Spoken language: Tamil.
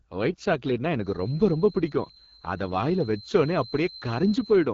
ஒயிட் சாக்லேட்னா எனக்கு ரொம்ப, ரொம்ப பிடிக்கும், அத வாயில வச்சோனே அப்டியே கரஞ்சு போயிடும்.